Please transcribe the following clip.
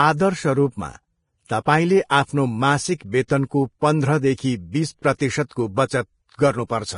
आदर्श रूपमा, तपाईँले आफ्नो मासिक वेतनको पन्ध्रदेखि बिस प्रतिशतको बचत गर्नुपर्छ।